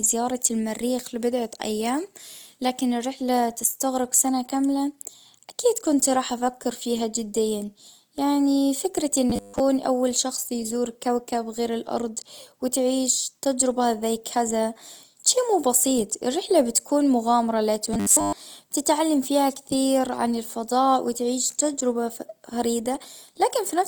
لزيارة المريخ لبضعة ايام لكن الرحلة تستغرق سنة كاملة اكيد كنت راح افكر فيها جديا يعني فكرتي انه تكون اول شخص يزور كوكب غير الارض وتعيش وتجربة زي كذا شي مو بسيط الرحلة بتكون مغامرة لا تنسى تعلم فيها كثير عن الفضاء وتعيش تجربة فريدة لكن في نفس